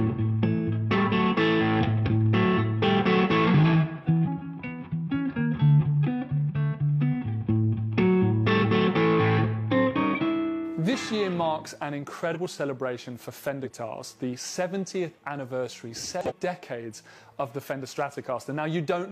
This year marks an incredible celebration for Fender guitars, the 70th anniversary, seven decades of the Fender Stratocaster. Now, you don't